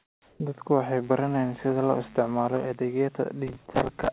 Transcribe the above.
Dadku waxay baranayaan sida loo isticmaalo adeegyada dhijitaalka